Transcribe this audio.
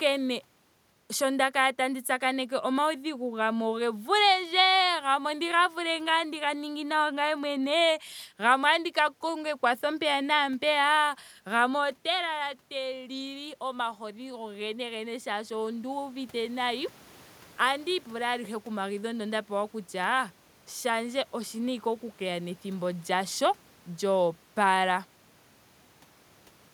Onkene sho nda kala tandi tsakaneke omaudhigu gamwe oge vulendje. gamwe ondiga vule ngame otandi ga ningi nawa ngame mwene. gamwe otandi ka konga ekwatho mpeya naampeya. gamwe ote lala te lili omagodhi gogene gene molwaashoka onduuvite nayi. Ohandi ipula aluhe ekumagidho ndyoka nda pewa kutya shandje oshina ashike oku keya nethimbo lyasho lyoopala.